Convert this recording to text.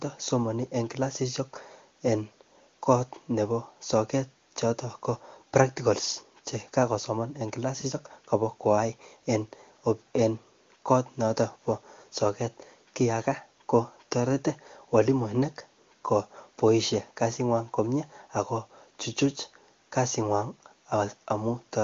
Somani en kila en kot Nebo soket choton ko prakticols chekakosoman en kilasakobo koyai en kot noton Bo soget kiage ko tareti walimuinik ko baishek kasingwong komie ako chuchuch kasingwong amun